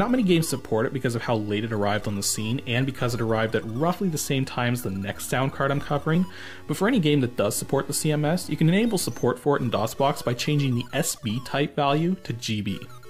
Not many games support it because of how late it arrived on the scene and because it arrived at roughly the same time as the next sound card I'm covering, but for any game that does support the CMS, you can enable support for it in DOSBox by changing the SB type value to GB.